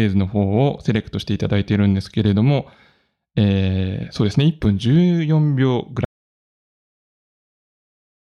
レーズの方をセレクトしていただいているんですけれども、えー、そうですね、1分14秒ぐら